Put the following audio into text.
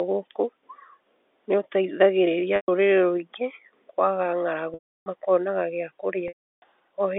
gũkũ nĩũteithagĩrĩria rũrĩrĩ rũingĩ kwaga ng'aragu makonaga gia kũrĩa o